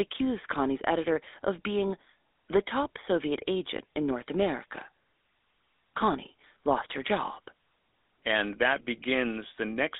accused Connie's editor of being the top Soviet agent in North America. Connie lost her job. And that begins the next